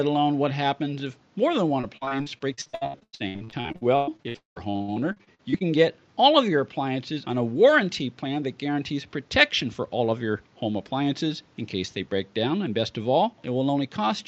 alone what happens if more than one appliance breaks down at the same time. Well, if you're a homeowner, you can get all of your appliances on a warranty plan that guarantees protection for all of your home appliances in case they break down. And best of all, it will only cost